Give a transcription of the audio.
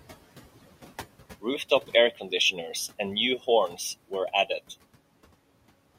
Rooftop air conditioners and new horns were added.